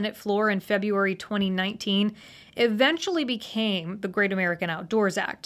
floor in February 2019 eventually became the Great American Outdoors Act.